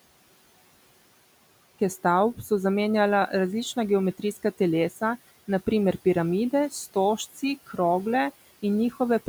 Tradicionalne oblike stavb so zamenjala različna geometrijska telesa, na primer piramide, stožci, krogle, in njihove